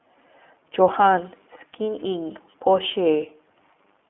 Johan Skin Inc Porsche